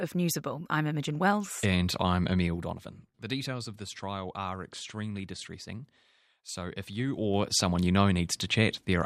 of Newsable. I'm Imogen Wells. And I'm Emil Donovan. The details of this trial are extremely distressing. So if you or someone you know needs to chat, there